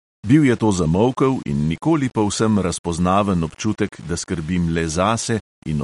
Bil je to zamolkel in nikoli povsem razpoznaven občutek, da skrbim le zase in